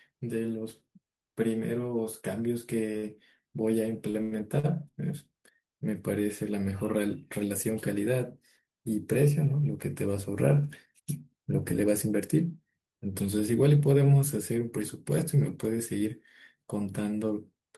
de los primeros cambios que voy a implementar. Me parece la mejor rel- relación calidad y precio, ¿no? Lo que te vas a ahorrar, lo que le vas a invertir. Entonces, igual y podemos hacer un presupuesto y me puedes seguir contando